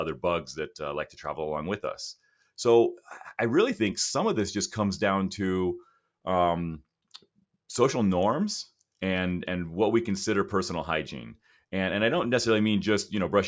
other bugs that uh, like to travel along with us. So I really think some of this just comes down to um, social norms and and what we consider personal hygiene. And, and I don't necessarily mean just you know brushing